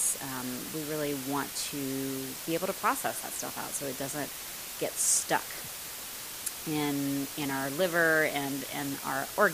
Um, we really want to be able to process that stuff out so it doesn't get stuck in in our liver and in our